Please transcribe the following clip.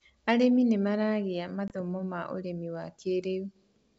arĩmi nĩmaragia mathomo ma ũrĩmi wa kĩiriu